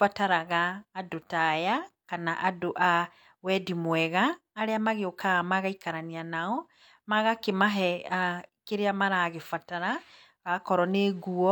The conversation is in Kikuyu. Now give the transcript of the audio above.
cibataraga andũ ta aya kana andũ awendi mwega arĩa magĩũkaga magaikaraania nao magakĩmahe kĩrĩa maragĩbatara akorwo nĩ nguo